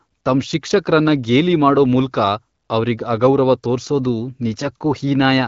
ತಮ್ ಶಿಕ್ಷಕ್ರನ್ನ ಗೇಲಿ ಮಾಡೋ ಮೂಲ್ಕ ಅವ್ರಿಗ್ ಅಗೌರವ ತೋರ್ಸೋದು ನಿಜಕ್ಕೂ ಹೀನಾಯ.